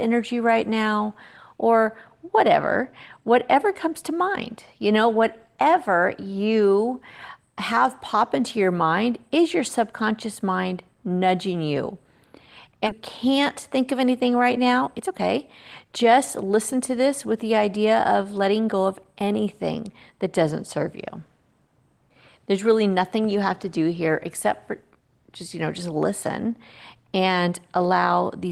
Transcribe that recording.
energy right now, or whatever, whatever comes to mind, you know, whatever you have pop into your mind is your subconscious mind nudging you. can't think of anything right now, it's okay. Just listen to this with the idea of letting go of anything that doesn't serve you. There's really nothing you have to do here except for just, you know, just listen and allow these